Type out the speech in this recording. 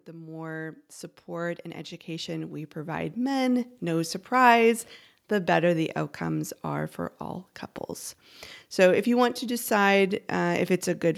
the more support and education we provide men, no surprise, the better the outcomes are for all couples. So, if you want to decide uh, if it's a good